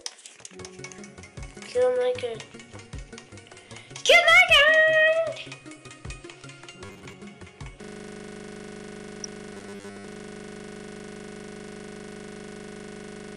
Killmonger. Killmonger!